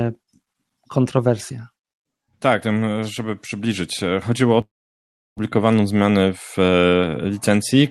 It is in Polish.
kontrowersję. Tak, żeby przybliżyć. Chodziło o opublikowano zmiany w e, licencji,